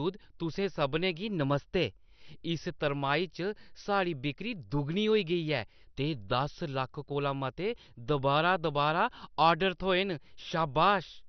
तुसें सभनें गी नमस्ते। इस तरमाही च साढ़ी बिक्करी दुगनी होई ऐ ते दस लक्ख कोला मते दुबारा-दुबारा ऑर्डर थ्होए न, शाबाश।